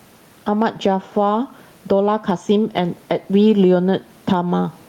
Ahmad Jaafar Dollah Kassim and Edwy Lyonet Talma